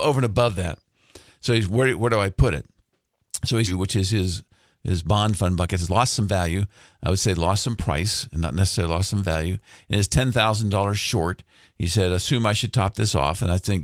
and above that. So he's where where do I put it? So he two, which is his his bond fund bucket, has lost some value. I would say lost some price and not necessarily lost some value, and is ten thousand dollars short. He said, "Assume I should top this off," and I think